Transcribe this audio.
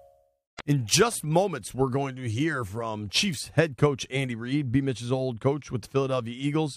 In just moments, we're going to hear from Chiefs head coach Andy Reid, B. Mitch's old coach with the Philadelphia Eagles.